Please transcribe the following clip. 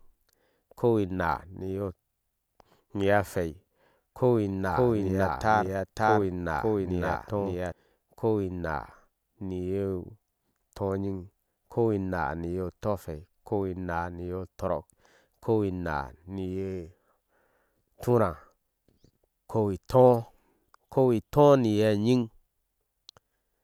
inaa niyohwei, ikou inaa-niyo taá, ikou-ináá niyonáá, ikou-ináá-ny tɔɔ ikouinaá niyo-tonyin ikou-inaa niyo tɔhwei ikou-ina niyo toɔrke ikou-naap-niyoturaa ikoy-itɔɔ, ikou- iytɔol-niyonyiŋ